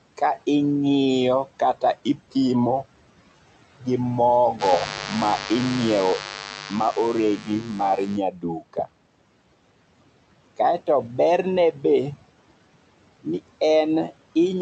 ka ingi'yo kata ipimo gi mogo ma inyiewo ma oregi mar nyaduka, kaeto berne be ni en